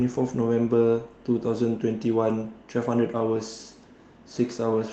Fourth November two thousand twenty one twelve hundred hours six hours